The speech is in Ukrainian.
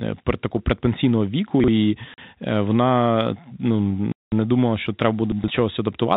таку предпенсійного віку, і вона ну не думала, що треба буде чогось адаптуватися,